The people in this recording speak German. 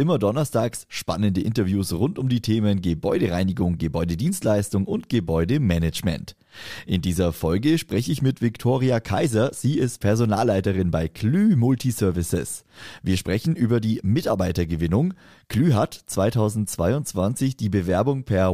immer donnerstags spannende Interviews rund um die Themen Gebäudereinigung, Gebäudedienstleistung und Gebäudemanagement. In dieser Folge spreche ich mit Viktoria Kaiser. Sie ist Personalleiterin bei Klü Multiservices. Wir sprechen über die Mitarbeitergewinnung. Klü hat 2022 die Bewerbung per